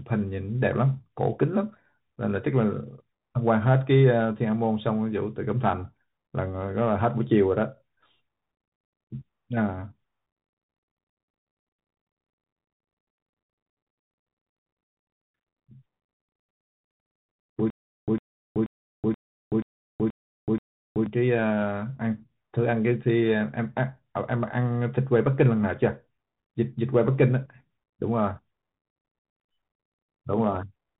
chụp hình nhìn đẹp lắm cổ kính lắm nên là chắc là tham quan hết cái ờ, Thiên An Môn xong rồi vụ Tử Cấm Thành là đó là hết buổi chiều rồi đó À, buổi cái ờ, ăn thử ăn cái thì em em ăn, em ăn thịt quay Bắc Kinh lần nào chưa? Vịt vịt quay Bắc Kinh á. Đúng rồi, đúng rồi.